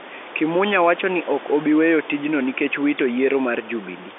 Kimunya wacho ni ok obi weyo tijno nikech wito oyiero mar Jubili